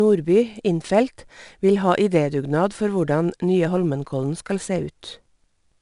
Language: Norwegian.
Nordby, innfelt, vil ha idédugnad for hvordan nye Holmenkollen skal se ut.